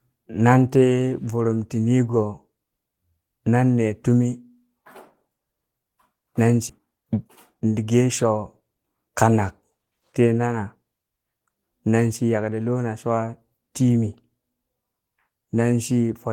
nanti vurum ti nigo nan ne tumi, nanshi gesho kanak tiye nana nan shi yekle lona shwa tii mi nanshi